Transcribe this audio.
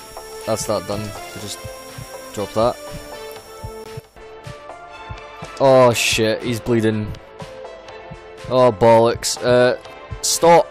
that's that done. just drop that. Oh shit, he's bleeding. Oh bollocks. Uh, stop.